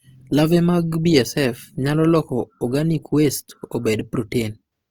larvae mag BSF nyalo loko organic waste obed protein